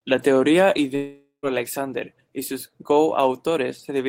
La teoría ideada Alexander y sus coautores se